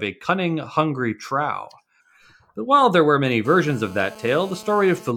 a cunning, hungry trow. But while there were many versions of that tale, the story of